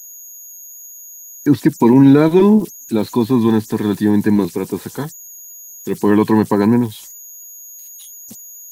Es que por un lado, las cosas van a estar relativamente más baratas acá, pero por el otro me pagan menos.